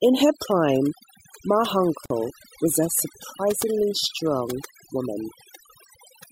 In her prime, Ma Hunkel was a surprisingly strong woman.